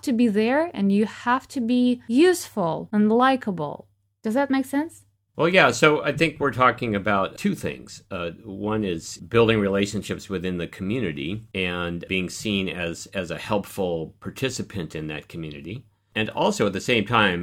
to be there and you have to be useful and likable. Does that make sense? Well, yeah. So I think we're talking about two things. Uh, one is building relationships within the community and being seen as as a helpful participant in that community, and also at the same time,